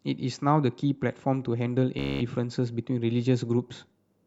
it is now the key platform to handle differences between religious groups